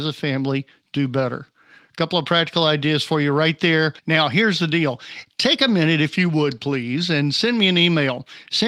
a family do better? A couple of practical ideas for you right there. Now, here's the deal. Take a minute if you would please and send me an email. Send